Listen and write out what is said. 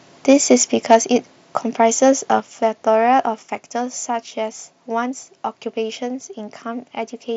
this is because it comprises a plethora of factors such as one's occupation income education